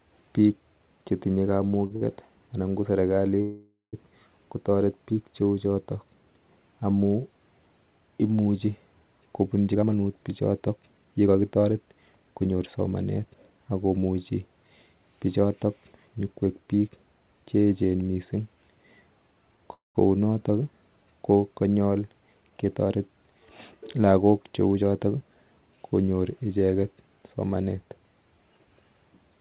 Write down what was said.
imuchiii pichotok koeek kandoiik chekararan missing makat konyor somaneet ichekeet missing